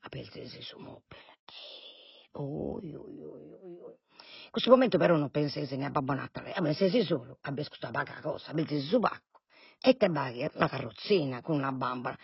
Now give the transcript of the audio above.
abberzesi su mobile, ohi ohi ohi ohi ohi cussu momentu però non pensesi nè a Babbo Natale, eo pensesi solu a bider custa paga cosa, aberzesi su paccu e ite b'aiat, una carrozzina, cun una bambola,